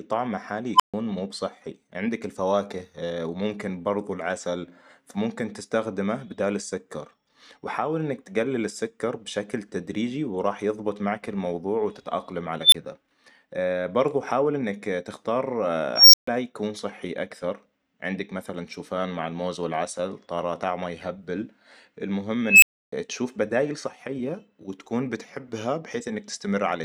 طعمه حالي يكون موب صحي عندك الفواكه وممكن برضو العسل فممكن تستخدمه بدال السكر. وحاول إنك تقلل السكر بشكل تدريجي وراح يظبط معك الموضوع وتتأقلم على كذا. برضو حاول إنك تختار حلا يكون صحي اكثر عندك مثلاً شوفان مع الموز والعسل ترى طعمه يهبل. المهم تشوف بدايل صحية وتكون بتحبها بحيث إنك تستمر عليها